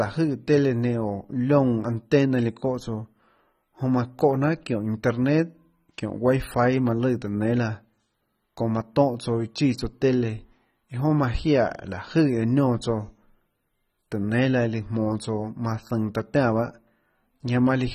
láå jøè tele nenã oo liónã antena iã lùã çóhã tsouã jonã manã çóhã jnanhà çióhå internet çióhå wifi manã lùã tùhå nénâ laã çounã manã tóhã tsouã iã chíã tsouã tele iâ jonà manã jiaè laã jøè eã niónã tsouã tùhå nénâ laã lùã jmonå tsouã manã zønå taã tiánã bahâ ñanã manã líã